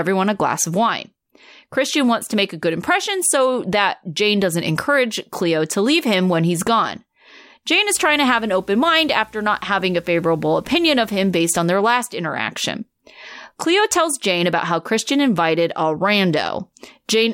everyone a glass of wine. Christian wants to make a good impression so that Jane doesn't encourage Cleo to leave him when he's gone. Jane is trying to have an open mind after not having a favorable opinion of him based on their last interaction. Cleo tells Jane about how Christian invited a rando. Jane